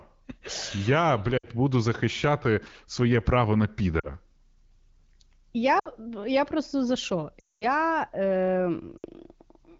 Я, блядь, буду захищати своє право на підера. Я я просто за що? Я е,